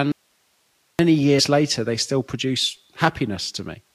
and many years later, they still produce happiness to me.